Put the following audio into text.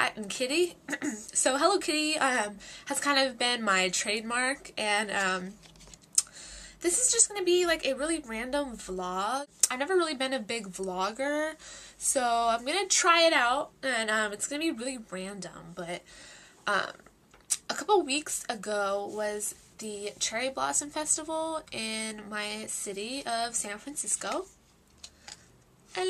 and Kitty. so Hello Kitty um, has kind of been my trademark, and um, this is just going to be like a really random vlog. I've never really been a big vlogger, so I'm going to try it out, and um, it's going to be really random, but... Um, a couple weeks ago was the Cherry Blossom Festival in my city of San Francisco. And